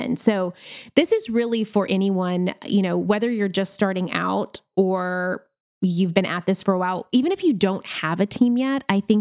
So, this is really for anyone, you know, whether you're just starting out or you've been at this for a while, even if you don't have a team yet, I think